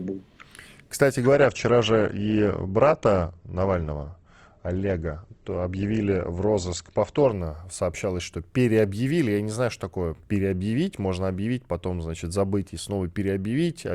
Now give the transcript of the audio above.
будут. Кстати говоря, вчера же и брата Навального, Олега, то объявили в розыск повторно. Сообщалось, что переобъявили. Я не знаю, что такое переобъявить. Можно объявить, потом, значит, забыть и снова переобъявить,